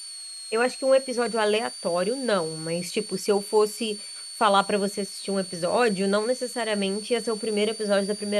Eu acho que um episódio aleatório, não, mas tipo, se eu fosse falar pra você assistir um episódio, não necessariamente ia ser o primeiro episódio da primeira